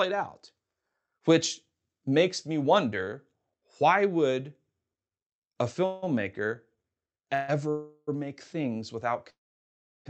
played out, which makes me wonder why would a filmmaker ever make things without